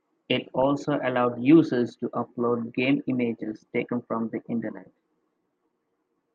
It also allowed users to upload game images taken from the Internet.